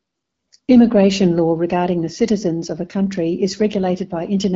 Immigration law regarding the citizens of a country is regulated by